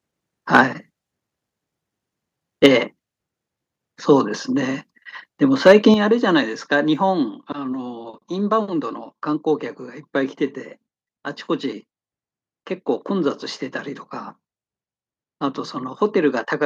はい。ええ、そうですね。でも最近あれじゃないですか。日本、あの、インバウンドの観光客がいっぱい来てて、あちこち結構混雑してたりとか、あとそのホテルが高